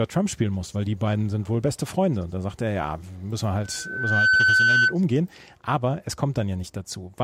Judd Trump spielen musst, weil die beiden sind wohl beste Freunde. Und da sagt er, ja, müssen wir halt, müssen wir halt professionell mit umgehen. Aber es kommt dann ja nicht dazu,